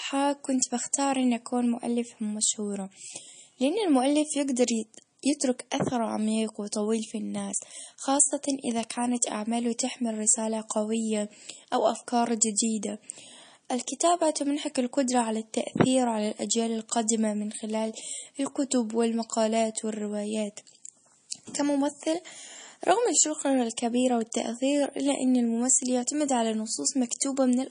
كنت بختار اني اكون مؤلفة ومشهورة لان المؤلف يجدر يترك اثر عميق وطويل في الناس خاصة اذا كانت اعماله تحمل رسالة قوية او افكار جديدة الكتابة تمنحك القدرة على التأثير على الاجيال القادمة من خلال الكتب والمقالات والروايات. كممثل رغم الشهرة الكبيرة والتأثير الا ان الممثل يعتمد على نصوص مكتوبة من